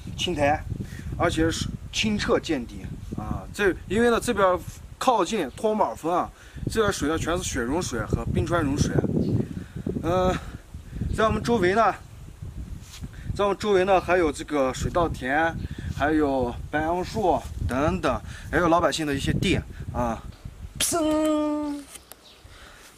青苔，而且水清澈见底啊。这因为呢，这边靠近托马尔峰啊，这边水呢全是雪融水和冰川融水。嗯，在我们周围呢。那么周围呢，还有这个水稻田，还有白杨树等等，还有老百姓的一些地啊。砰！